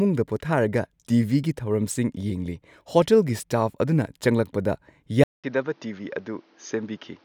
ꯐꯃꯨꯡꯗ ꯄꯣꯊꯥꯔꯒ ꯇꯤ.ꯚꯤꯒꯤ ꯊꯧꯔꯝꯁꯤꯡ ꯌꯦꯡꯂꯤ꯫ ꯍꯣꯇꯦꯜꯒꯤ ꯁ꯭ꯇꯥꯐ ꯑꯗꯨꯅ ꯆꯪꯂꯛꯄꯗ ꯌꯥꯈꯤꯗꯕ ꯇꯤ.ꯚꯤ ꯑꯗꯨ ꯁꯦꯝꯕꯤꯈꯤ꯫